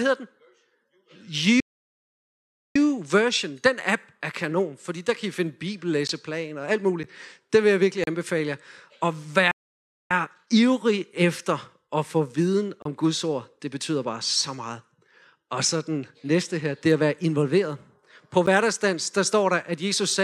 hedder den? YouVersion, den app er kanon, fordi der kan I finde bibellæseplan og alt muligt. Det vil jeg virkelig anbefale jer. Og være ivrig efter at få viden om Guds ord. Det betyder bare så meget. Og så den næste her, det er at være involveret. På hverdagsdans, der står der, at Jesus sagde,